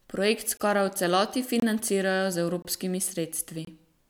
Projekt skoraj v celoti financirajo z evropskimi sredstvi.